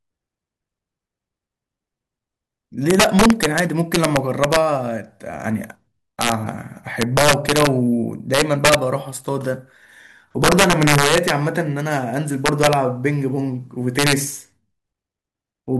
ليه لا ممكن عادي ممكن لما اجربها يعني أ- احبها وكده ودايما بقى بروح اصطاد وبرضه انا من هواياتي عامه ان انا انزل برضه العب بينج بونج وتنس